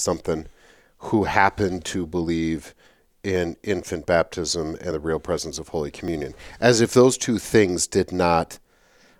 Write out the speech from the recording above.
something who happen to believe in infant baptism and the real presence of Holy Communion, as if those two things did not